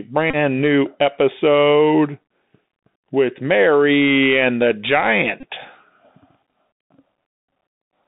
brand new episode with Mary and the Giant.